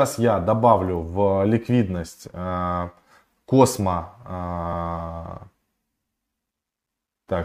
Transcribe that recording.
я добавлю в ликвидность э, космо. Э, так,